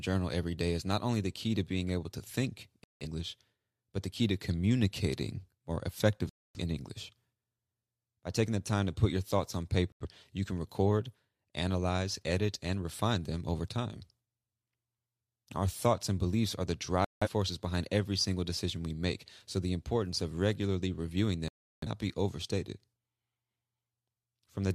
journal every day is not only the key to being able to think English, but the key to communicating more effectively in English. By taking the time to put your thoughts on paper, you can record, analyze, edit, and refine them over time. Our thoughts and beliefs are the driving forces behind every single decision we make, so the importance of regularly reviewing them cannot be overstated. From the